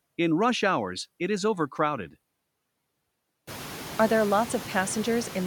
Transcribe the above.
In rush hours, it is overcrowded. Are there lots of passengers in